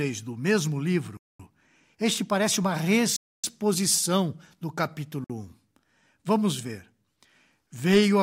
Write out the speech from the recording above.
3 do mesmo livro, este parece uma reexposição do capítulo 1. Vamos ver. Veio a